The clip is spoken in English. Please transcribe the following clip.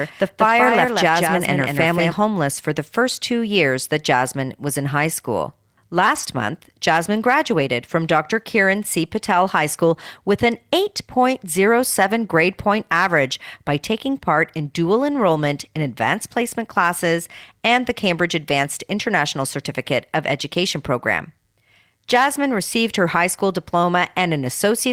the fire left Jasmine and her family homeless for the first two years that Jasmine was in high school. Last month, Jasmine graduated from Dr. Kiran C. Patel High School with an 8.07 grade point average by taking part in dual enrollment in advanced placement classes and the Cambridge Advanced International Certificate of Education program. Jasmine received her high school diploma and an associate's